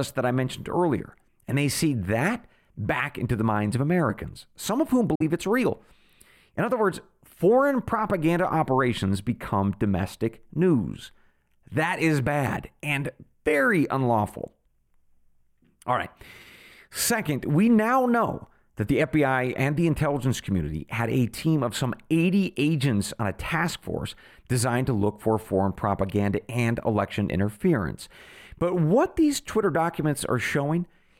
that I mentioned earlier, and they seed that back into the minds of Americans, some of whom believe it's real. In other words, foreign propaganda operations become domestic news. That is bad and very unlawful. All right. Second, we now know that the FBI and the intelligence community had a team of some 80 agents on a task force designed to look for foreign propaganda and election interference. But what these Twitter documents are showing